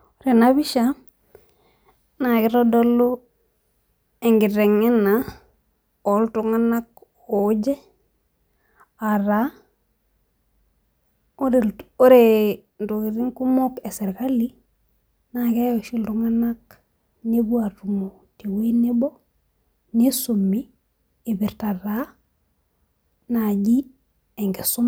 Ore ena pisha naa keitodolu enkitengena ooltung'anak ooje aataa ore intokitin kumok serikali naa keyau iltung'anak nepuoi aatumo tewueji nebo neisumi eiipirta